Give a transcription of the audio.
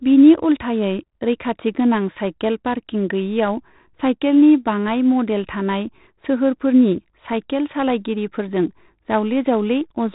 बिनि उल्थायै, रैखाथि गोनां साइखेल पार्किं गैयैआव साइखेलनि बाङाय मदेल थानाय सोहोरफोरनि साइखेल सालायगिरिफोरजों जावले जावले